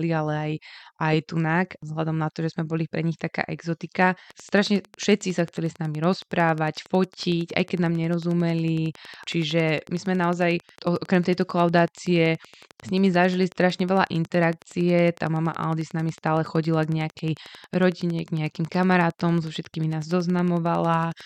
ale aj, aj Tunak, vzhľadom na to, že sme boli pre nich taká exotika. Strašne všetci sa chceli s nami rozprávať, fotiť, aj keď nám nerozumeli. Čiže my sme naozaj, okrem tejto klaudácie, s nimi zažili strašne veľa interakcie, tá mama Aldi s nami stále chodila k nejakej rodine, k nejakým kamarátom, so všetkými nás zoznamovala